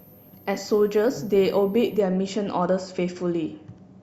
as soldiers they obeyed their mission orders faithfully